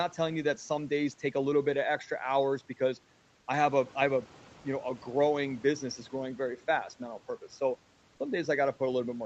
not telling you that some days take a little bit of extra hours because I have a I have a you know a growing business that's growing very fast, men on purpose. So some days I got to put a little bit more